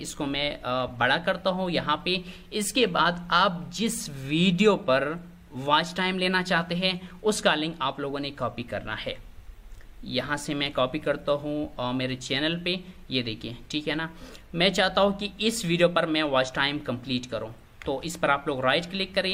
इसको मैं बड़ा करता हूँ यहाँ पे इसके बाद आप जिस वीडियो पर वॉच टाइम लेना चाहते हैं उसका लिंक आप लोगों ने कॉपी करना है यहाँ से मैं कॉपी करता हूँ और मेरे चैनल पे ये देखिए ठीक है ना मैं चाहता हूँ कि इस वीडियो पर मैं वॉच टाइम कंप्लीट करूँ तो इस पर आप लोग राइट क्लिक करें